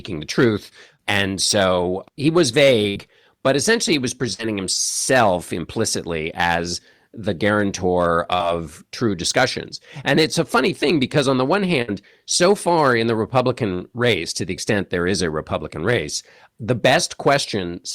speaking the truth. And so he was vague, but essentially he was presenting himself implicitly as the guarantor of true discussions. And it's a funny thing because, on the one hand, so far in the Republican race, to the extent there is a Republican race, the best question